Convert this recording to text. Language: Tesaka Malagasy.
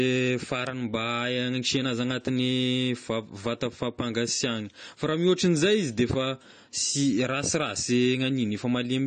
faragny mba hay anisia anazy anatin'ny va- vata fampangasiahina fa raha mihoatra an'izay izy de efa sy rasirasy hegnany igny efa malemilemy